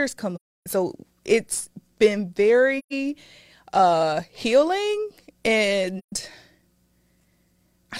come and so it's been very uh, healing and I